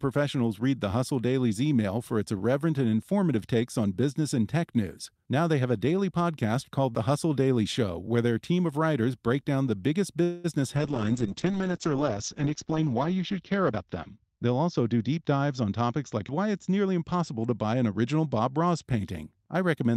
professionals read The Hustle Daily's email for its irreverent and informative takes on business and tech news. Now they have a daily podcast called The Hustle Daily Show, where their team of writers break down the biggest business headlines in 10 minutes or less and explain why you should care about them. They'll also do deep dives on topics like why it's nearly impossible to buy an original Bob Ross painting I recommend